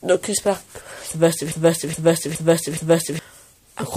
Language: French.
Donc, j'espère que cette à un gros